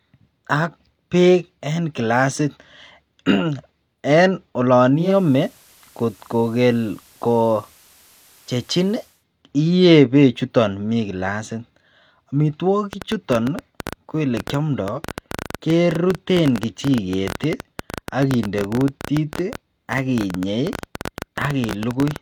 AK bek en kilasit AK olon iyame kotkokel kochechin iye Bech chuton mi kilasit ak olekiamdo keruten kichiket akinde kutit akinye kailugui